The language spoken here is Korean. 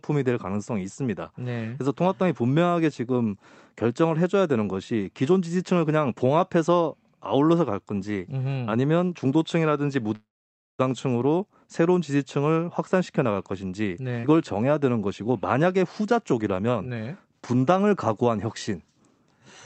될 가능성이 있습니다. 네. 그래서 통합당이 분명하게 지금 결정을 해줘야 되는 것이 기존 지지층을 그냥 봉합해서 아울러서 갈 건지 아니면 중도층이라든지 무당층으로 새로운 지지층을 확산시켜 나갈 것인지 네. 이걸 정해야 되는 것이고 만약에 후자 쪽이라면 네. 분당을 각오한 혁신